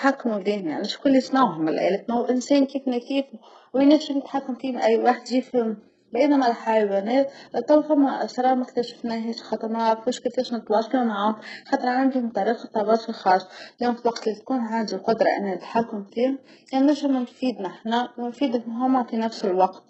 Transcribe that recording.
نتحكمو بيهم يعني شكون اللي صنعهم الآلات، ما هو إنسان كيفنا كيفو وينجم يتحكم فيهم أي واحد يفهم، بينما الحيوانات للتو ثما أسرار ماكتاشفناهاش خاطر ما نعرفوش كيفاش نتواصلو معاهم خاطر عندهم طريقة تواصل خاصه، إذن وقت اللي تكون عندي القدره أني نتحكم فيهم كان نجم نفيدنا حنا ونفيدهم هوما في نفس الوقت.